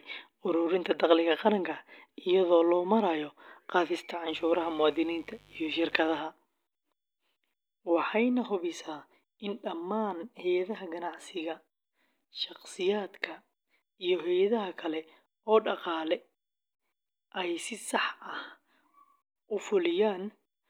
ururinta dakhliga qaranka iyada oo loo marayo qaadista canshuuraha muwaadiniinta iyo shirkadaha, waxayna hubisaa in dhammaan hay’adaha ganacsiga, shaqsiyaadka, iyo hay’adaha kale ee dhaqaale ay si sax ah u fuliyaan